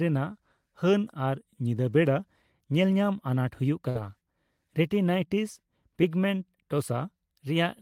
ᱨᱮᱱᱟᱜ ᱦᱟᱹᱱ ᱟᱨ ᱧᱤᱫᱟᱹ ᱵᱮᱲᱟ ᱧᱮᱞᱧᱟᱢ ᱟᱱᱟᱴ ᱦᱩᱭᱩᱜ ᱠᱟᱱᱟ ᱨᱮᱴᱤᱱᱟᱭᱴᱤᱥ ᱯᱤᱜᱢᱮᱱᱴᱳᱥᱟ ᱨᱮᱭᱟᱜ